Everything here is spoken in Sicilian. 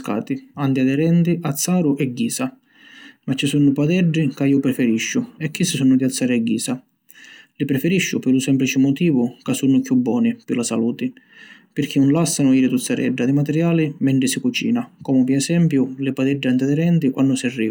mmiscati: antiaderenti, azzaru e ghisa. Ma ci sunnu padeddi ca iu preferisciu e chissi sunnu di azzaru e ghisa. Li preferisciu pi lu semplici motivu ca sunnu chiù boni pi la saluti pirchì 'un lassanu jiri tuzzaredda di materiali mentri si cucina comu pi esempiu li padeddi antiaderenti quannu si riganu.